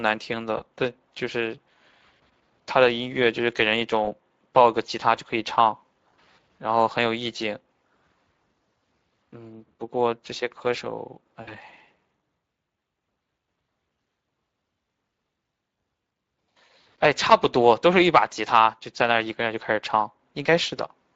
难听的，但就是她的音乐就是给人一种抱个吉他就可以唱，然后很有意境。嗯，不过这些歌手，哎。哎，差不多都是一把吉他，就在那儿一个人就开始唱，应该是的。